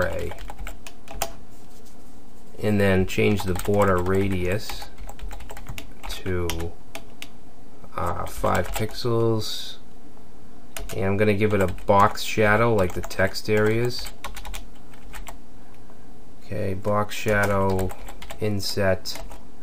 gray and then change the border radius to uh, 5 pixels and I'm gonna give it a box shadow like the text areas Okay, box shadow inset